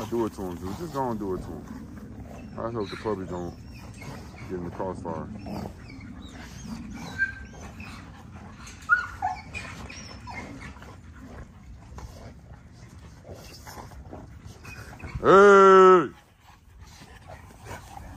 gotta do it to him, dude. Just go and do it to him. I hope the puppies don't get in the crossfire.